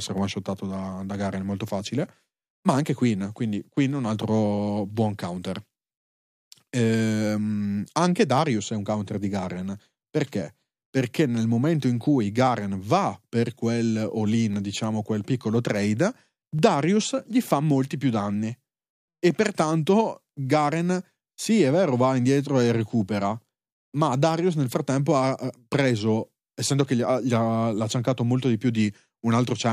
essere one shotato da, da Garen molto facile. Ma anche Queen, quindi Queen è un altro buon counter. Ehm, anche Darius è un counter di Garen. Perché? Perché nel momento in cui Garen va per quel all-in, diciamo quel piccolo trade, Darius gli fa molti più danni e pertanto Garen, sì è vero, va indietro e recupera, ma Darius nel frattempo ha eh, preso, essendo che gli ha, gli ha, l'ha ciancato molto di più di un altro